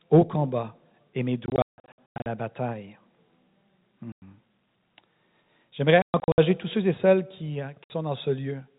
au combat et mes doigts à la bataille. Hmm. J'aimerais encourager tous ceux et celles qui, euh, qui sont dans ce lieu,